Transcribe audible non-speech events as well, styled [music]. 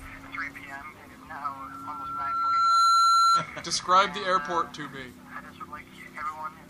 3 p.m. and it's now almost 9:45. [laughs] Describe the airport to me. I just would like everyone